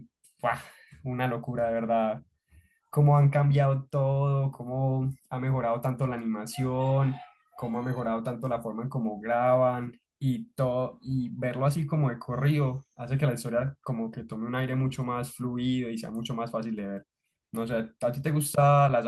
¡fua! una locura, de verdad cómo han cambiado todo, cómo ha mejorado tanto la animación, cómo ha mejorado tanto la forma en cómo graban y todo, y verlo así como de corrido hace que la historia como que tome un aire mucho más fluido y sea mucho más fácil de ver. No sé, ¿a ti te gusta la